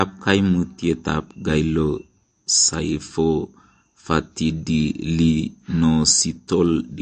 koimutietab Glycosylphosphatidylinositol